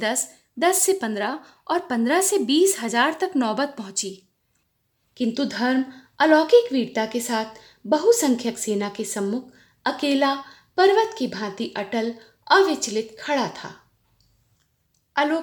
दस दस से पंद्रह और पंद्रह से बीस हजार तक नौबत पहुंची किंतु धर्म अलौकिक वीरता के साथ बहुसंख्यक सेना के सम्मुख अकेला पर्वत की भांति अटल अविचलित खड़ा था आलोपी